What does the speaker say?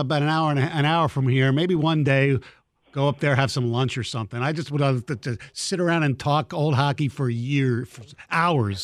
about an hour and a, an hour from here, maybe one day go up there have some lunch or something. I just would have to, to sit around and talk old hockey for years, for hours.